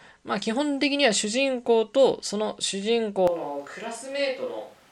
う、まあ基本的には主人公とその主人公のクラスメートの